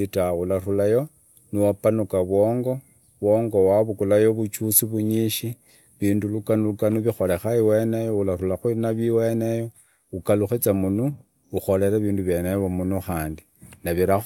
dave uraturayo wapanuka uvwongo wavugulayo uvujuze uvwingi vindu luganologano vikoreka uweneyo uraturaku navyo weneyo ugarukeze yeno ukorere ivindu vyenevyo yenu na